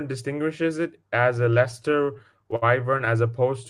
distinguishes it as a Leicester wyvern as opposed